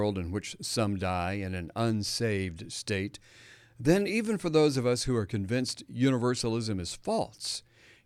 in which some die in an unsaved state, then even for those of us who are convinced universalism is false,